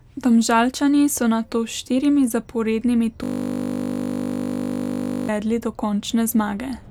Domžalčani so nato s štirimi zaporednimi privedli do končne zmage.